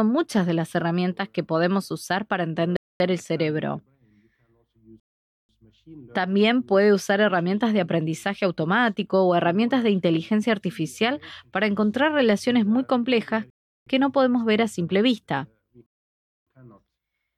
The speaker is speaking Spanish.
muchas de las herramientas que podemos usar para entender el cerebro. También puede usar herramientas de aprendizaje automático o herramientas de inteligencia artificial para encontrar relaciones muy complejas que no podemos ver a simple vista.